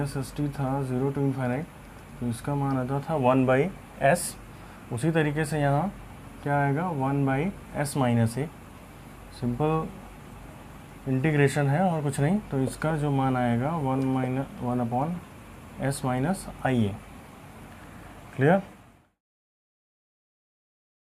S t था zero to infinite तो इसका मान आता था वन बाई एस उसी तरीके से यहाँ क्या आएगा one by s minus a simple integration है और कुछ नहीं तो इसका जो मान आएगा one minus one upon s minus i a clear तो इसको अगर हम थोड़ा रेशनलाइज